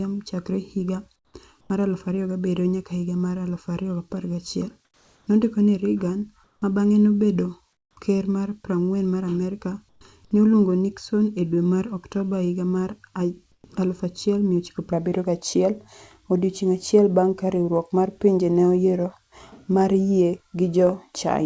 chakre higa mar 2007 nyaka higa mar 2011, nondiko ni Reagan - ma bang'e nobedo Ker mar 40 mar Amerka - ne oluongo Nixon e dwe mar Oktoba higa mar 1971, odiechieng' achiel bang' ka Riwruok mar Pinje ne oyiero mar yie gi Jo-China.